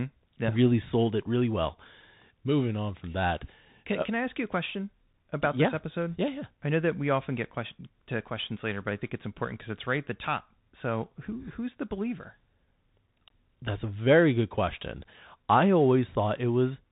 Yeah. Really sold it really well. Moving on from that. Can, uh, can I ask you a question about yeah. this episode? Yeah, yeah. I know that we often get question, to questions later, but I think it's important because it's right at the top. So who who's the believer? That's a very good question. I always thought it was